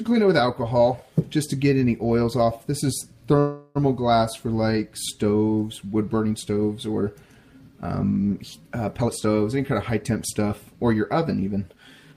clean it with alcohol just to get any oils off. This is thermal glass for like stoves, wood burning stoves, or um, uh, pellet stoves, any kind of high temp stuff, or your oven even.